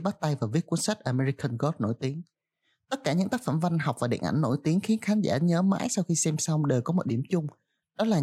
bắt tay vào viết cuốn sách American God nổi tiếng. Tất cả những tác phẩm văn học và điện ảnh nổi tiếng khiến khán giả nhớ mãi sau khi xem xong đều có một điểm chung – đó là